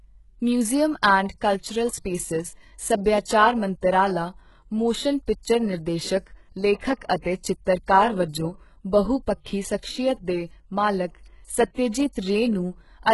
museum and cultural spaces, ਸੱਭਿਆਚਾਰ ਮੰਤਰਾਲਾ, motion picture ਨਿਰਦੇਸ਼ਕ, ਲੇਖਕ ਅਤੇ ਚਿੱਤਰਕਾਰ ਵਜੋਂ ਬਹੁਪੱਖੀ ਸ਼ਖ਼ਸੀਅਤ ਦੇ ਮਾਲਕ ਸੱਤਿਆਜੀਤ ਰੇਅ ਨੂੰ